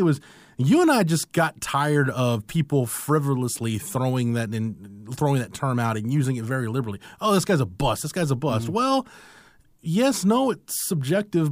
it was you and I just got tired of people frivolously throwing that in, throwing that term out and using it very liberally. Oh, this guy's a bust. This guy's a bust. Mm-hmm. Well, yes, no, it's subjective,